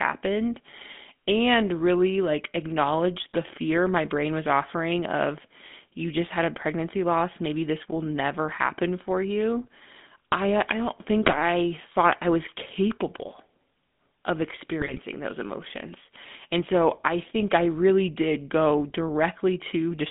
happened and really like acknowledge the fear my brain was offering of you just had a pregnancy loss maybe this will never happen for you i uh, i don't think i thought i was capable of experiencing those emotions and so i think i really did go directly to